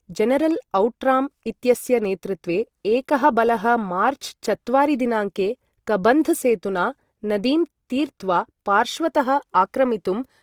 general Outram इत्यस्य नेतृत्वे एकः बलः मार्च् चत्वारि दिनाङ्के कबन्ध सेतुना नदीं तीर्त्वा पार्श्वतः आक्रमितुं